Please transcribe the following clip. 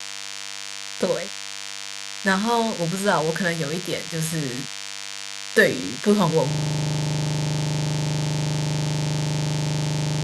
对，然后我不知道，我可能有一点就是对于不同文